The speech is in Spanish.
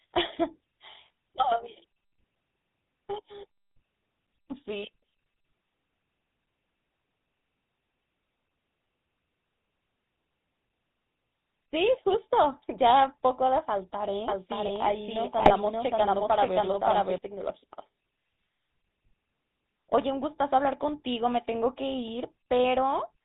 Todavía. Sí. Sí, justo, ya poco ha de faltar, ¿eh? Sí, ahí nos andamos checando para ver los avances tecnológicos. Oye, un gustazo hablar contigo, me tengo que ir, pero